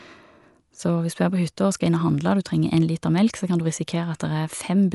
Så hvis du er på hytta og skal inn og handle, og du trenger én liter melk, så kan du risikere at der er fem